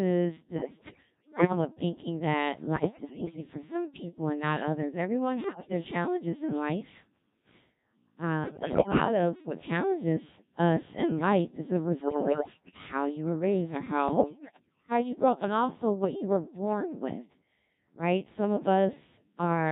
this this realm of thinking that life is easy for some people and not others. Everyone has their challenges in life. Um, and a lot of what challenges us in life is a result of how you were raised or how how you grew up and also what you were born with right some of us are